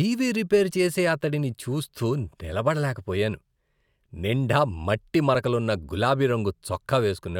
TV repair చేసే అతడిని చూస్తూ నిలబడలేకపోయాను. నిండా మట్టి మరకలున్న గులాబి రంగు చొక్కా వేసుకున్నాడు.